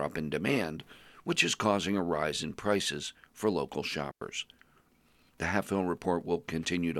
drop in demand, which is causing a rise in prices for local shoppers. The Half Hill Report will continue to